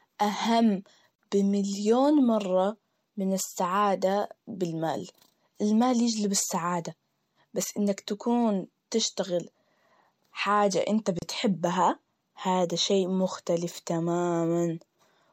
أهم بمليون مرة من السعادة بالمال, المال يجلب السعادة, بس انك تكون تشتغل حاجة إنت بتحبها, هادا شي مختلف تماماً,